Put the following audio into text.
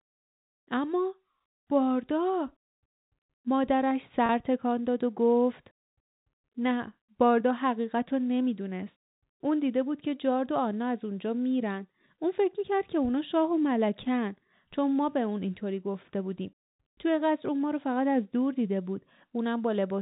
اما باردا مادرش سر تکان داد و گفت نه باردا حقیقت رو نمیدونست اون دیده بود که جارد و آنا از اونجا میرن اون فکر میکرد که اونا شاه و ملکن چون ما به اون اینطوری گفته بودیم توی قصر اون ما رو فقط از دور دیده بود اونم با لباسا